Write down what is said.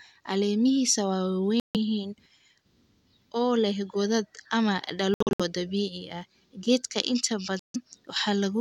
calemihisa weywawenyihin ole goodad ama dalol dabici ah, gedka inta badhan waxa lagu